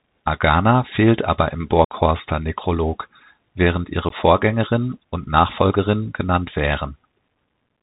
Agana fehlt aber im Borghorster Nekrolog, während ihre Vorgängerin und Nachfolgerin genannt wären.